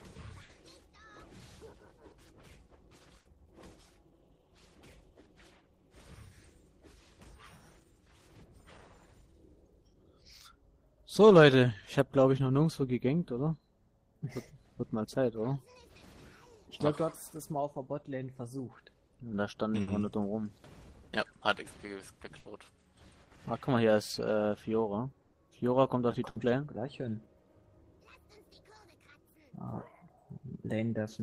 So Leute, ich habe glaube ich noch nirgendwo gegankt, oder? Wird, wird mal Zeit, oder? Ich glaube, du hattest das mal auf der Botlane versucht. Und da stand ich mhm. aber nur drum rum. Ja, hat XP geklaut. Ah, guck mal, hier ist äh, Fiora. Fiora kommt auf die kommt Top Lane. Gleich hin. Ah, Lane dashen.